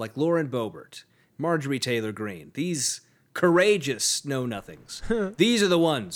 like Lauren Boebert, Marjorie Taylor Greene, these courageous know nothings. these are the ones